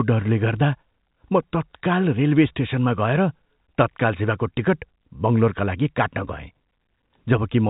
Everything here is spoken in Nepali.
डरले गर्दा, म तत्काल रेलवे स्टेसनमा गएर तत्काल सेवाको टिकट बङ्गलोरका लागि काट्न गएँ, जबकि